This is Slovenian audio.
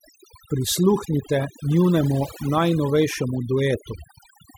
Prisluhnite njunemu najnovejšemu duetu!